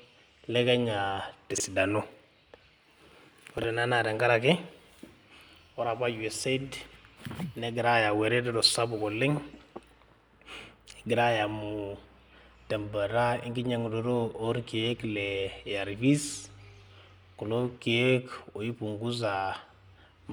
le kenya te sidano. ore ena naa tenkaraki, ore apa usaid negira aayau eretoto sapuk oleng, egira aayamu tebata enkinyiang'unoto oo oorkeek le arv's loorkek oi punguza makali